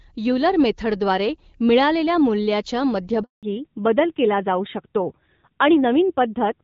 Euler मेथडद्वारे मिळालेल्या मूल्याच्या मध्यभागी बदल केला जाऊ शकतो आणि नवीन पद्धत